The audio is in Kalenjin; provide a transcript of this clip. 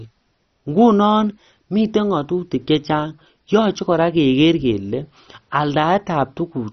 ingunon miten ngatutik chechang yoche kora kegeer kele aldaetab